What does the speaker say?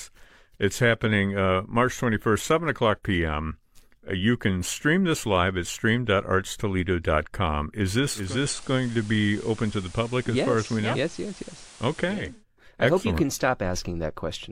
It's happening uh, March 21st, 7 o'clock p.m. Uh, you can stream this live at stream.artstoledo.com. Is this going to be open to the public as yes. far as we know? Yes, yes, yes. Okay. Indeed. I Excellent. hope you can stop asking that question